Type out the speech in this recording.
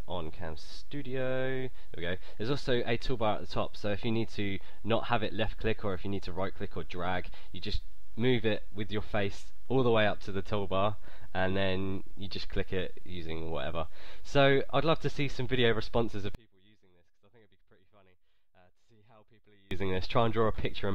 on Cam Studio, there we go, there's also a toolbar at the top, so if you need to not have it left click or if you need to right click or drag, you just move it with your face all the way up to the toolbar and then you just click it using whatever. So I'd love to see some video responses of people using this because I think it'd be pretty funny uh, to see how people are using this. Try and draw a picture and